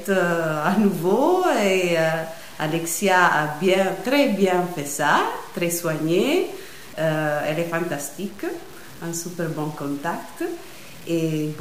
à nouveau et Alexia a bien, très bien fait ça, très soignée elle est fantastique, un super bon contact. Et